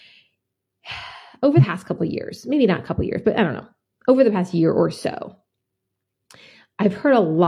over past couple years, maybe not a couple years, but I don't know, over the past year or so, I've heard a lot